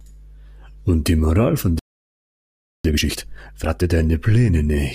Und die Moral von der Geschicht': Verrate deine Pläne nicht.